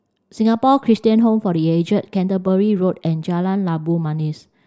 Singapore Christian Home for The Aged Canterbury Road and Jalan Labu Manis